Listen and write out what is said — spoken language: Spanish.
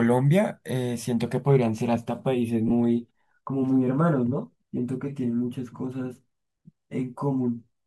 Colombia, eh, siento que podrían ser hasta países muy, como muy hermanos, ¿no? Siento que tienen muchas cosas en común.